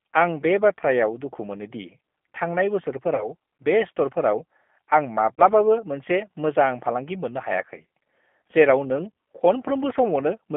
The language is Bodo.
आं बे बाथ्रायाव दुखु मोनो दि थांनाय बोसोरफोराव बे स्ट'रफोराव आं माब्लाबाबो मोनसे मोजां फालांगि मोननो हायाखै, जेराव नों खनफ्रोमबो समावनो